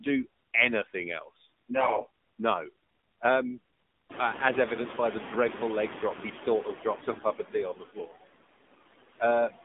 do anything else. No, no. Um, uh, as evidenced by the dreadful leg drop he sort of drops on Papa T on the floor. Uh,